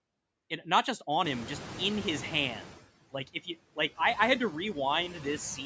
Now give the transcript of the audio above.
in, not just on him, just in his hand. Like if you like, I, I had to rewind this scene